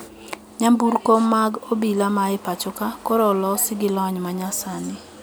Nyamburko mag obila ma e pacho kae koro olosi gi lony manyasani